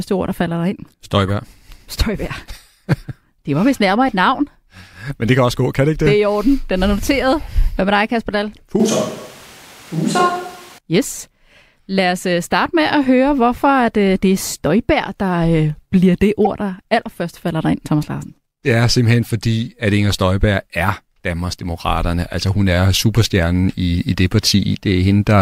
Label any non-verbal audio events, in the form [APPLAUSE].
ord, der falder dig ind? Støjbær. Støjbær. [LAUGHS] det var vist nærmere et navn. Men det kan også gå, kan det ikke det? Det er i orden. Den er noteret. Hvad med dig, Kasper Dahl? Fuser. Fuser? Yes. Lad os øh, starte med at høre, hvorfor at øh, det er støjbær, der øh, bliver det ord, der allerførst falder dig ind, Thomas Larsen. Det er simpelthen fordi, at Inger Støjberg er Demokraterne. Altså hun er superstjernen i, i det parti. Det er hende, der har